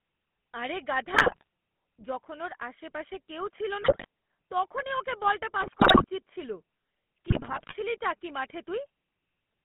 আরে গাধা! যখন ওর আশপাশে কেউ ছিল না, তখনই ওকে বলটা পাস করা উচিত ছিল। কী ভাবছিলিটা কী মাঠে তুই?